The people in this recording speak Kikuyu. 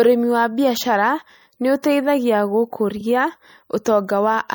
Ũrĩmi wa biacara nĩ ũteithagia gũkũria ũtonga wa